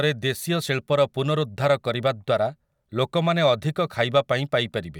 ଦେଶୀୟ ଶିଳ୍ପର ପୁନରୁଉଦ୍ଧାର କରିବା ଦ୍ୱାରା ଲୋକମାନେ ଅଧିକ ଖାଇବା ପାଇଁ ପାଇ ପାରିବେ ।